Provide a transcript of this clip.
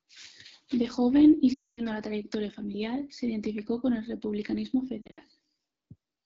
De joven, y la trayectoria familiar, se identificó con el republicanismo federal.